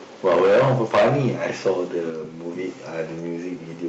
well we all have a funny I saw the movie uh the music video